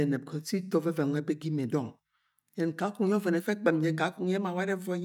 enep se ito oveven nwe be ga imie dong yen kakung oven efe ekpem je kakung ye ema ware